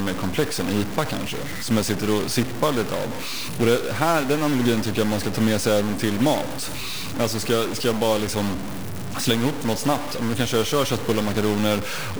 mer komplex, en IPA kanske, som jag sitter och sippar lite av. Och det här, den analogin tycker jag man ska ta med sig även till mat. Alltså ska, ska jag bara liksom slänga ihop något snabbt, då kanske jag kör köttbullar, makaroner